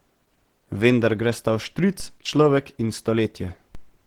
Vendar gresta vštric, človek in stoletje.